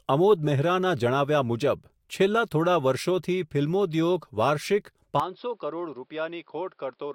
અમોદ મેહરાના જણાવ્યા મુજબ, છેલ્લા થોડા વર્ષોથી ફિલ્મોદ્યોગ વાર્ષિક, પાંચસો કરોડ રૂપિયાની ખોટ કરતો